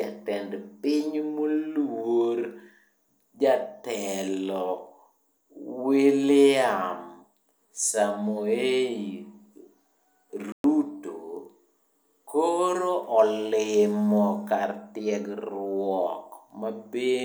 jatend piny moluor jatelo William Samoei Ruto, koro olimo kar tiegruok mabende